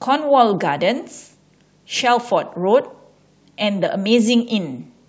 Cornwall Gardens Shelford Road and The Amazing Inn